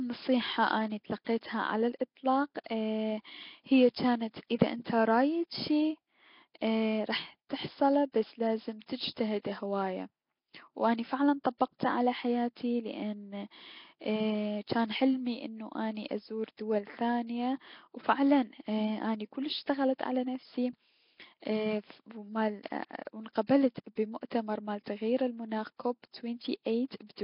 نصيحة اني تلقيتها على الأطلاق هي جانت اذا انت رايد شي راح تحصله بس لازم تجتهد اهواية و اني فعلا طبقته على حياتي لأن جان حلمي انو اني ازور دول ثانية و فعلا اني كلش اشتغلت على نفسي و ف مال و انقبلت بمؤتمر مال التغيير المؤتمر بدبي كوب ثمانية و